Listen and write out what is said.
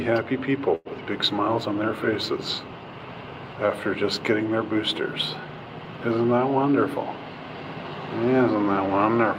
happy people with big smiles on their faces after just getting their boosters. Isn't that wonderful? Isn't that wonderful?